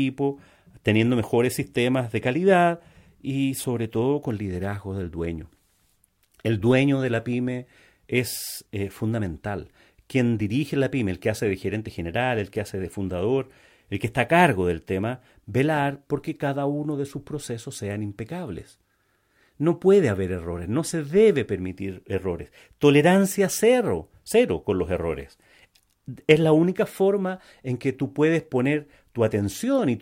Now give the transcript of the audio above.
equipo, teniendo mejores sistemas de calidad y sobre todo con liderazgo del dueño. El dueño de la pyme es eh, fundamental. Quien dirige la pyme, el que hace de gerente general, el que hace de fundador, el que está a cargo del tema, velar porque cada uno de sus procesos sean impecables. No puede haber errores, no se debe permitir errores. Tolerancia cero, cero con los errores. Es la única forma en que tú puedes poner tu atención y